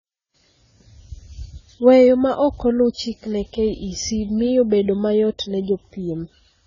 Weyo ma ok oluu chik ne KEC miyo bedo mayot ne jopiem